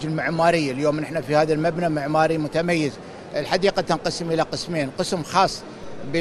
المعمارية اليوم نحن في هذا المبنى معماري متميز الحديقة تنقسم إلى قسمين قسم خاص